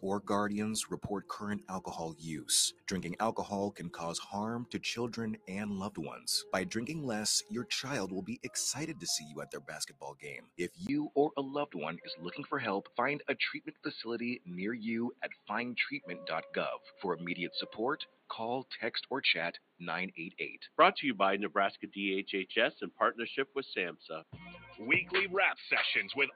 or guardians report current alcohol use. Drinking alcohol can cause harm to children and loved ones. By drinking less, your child will be excited to see you at their basketball game. If you or a loved one is looking for help, find a treatment facility near you at findtreatment.gov for immediate support, Call, text, or chat 988. Brought to you by Nebraska DHHS in partnership with SAMHSA. Weekly rap sessions with